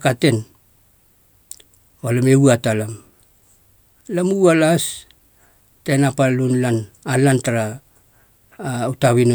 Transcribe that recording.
katen ba lame ua talam, lam u ua lahas te nap a lunlan, a lan tara u tabi nu